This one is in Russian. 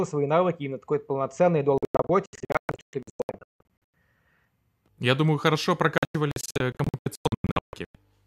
свои навыки именно такой полноценной долгой работе, связанной с чем-то визуальным. Я думаю, хорошо прокачивались э, коммуникационные навыки.